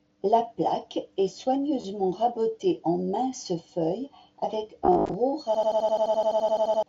La plaque est soigneusement rabotée en minces feuilles avec un gros rabot